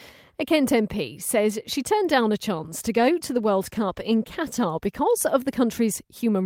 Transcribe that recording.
A Kent MP says she turned down a chance to go to the World Cup in Qatar because of the country's human